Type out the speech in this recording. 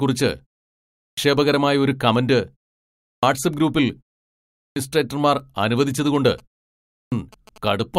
അധിക്ഷേപകരമായ ഒരു comment WhatsApp ഗ്രൂപ്പിൽ അഡ്മിനിസ്ട്രേറ്റർമാർ അനുവദിച്ചതുകൊണ്ട്